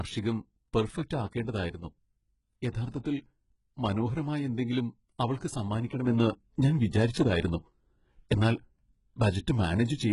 വാർഷികം പെർഫെക്റ്റ് ആകേണ്ടതായിരുന്നു യഥാർത്ഥത്തിൽ മനോഹരമായ എന്തെങ്കിലും അവൾക്ക് സമ്മാനിക്കണമെന്ന് ഞാൻ വിചാരിച്ചതായിരുന്നു . എന്നാൽ ബജറ്റ് മാനേജ്